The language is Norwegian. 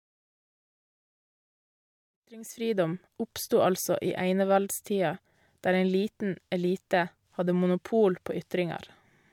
Omgrepet ytringsfridom oppstod altså i einevaldstida, der ein liten elite hadde monopol på ytringar.